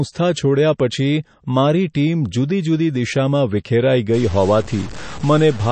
સંસ્થા છોડ્યા પછી મારી ટીમ જુદી જુદી દિશામાં વિખેરાઈ ગઈ હોવાથી મને